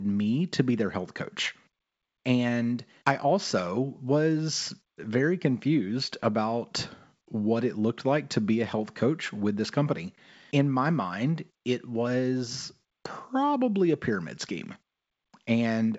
me to be their health coach. And I also was very confused about what it looked like to be a health coach with this company. In my mind, it was probably a pyramid scheme. And